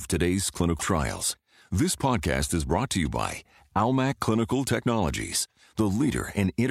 today's clinical trials. This podcast is brought to you by Almac Clinical Technologies, the leader in